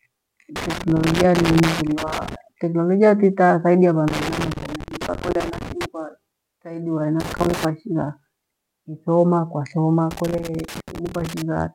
tekinolojia ni ingi mnoo. Tekinolojia itathaidia vandu vena mambo mengi, kakoleana thimu kwathaidiwa ena kole kwashigha ithoma, kwathoma. Kolee ukwashigha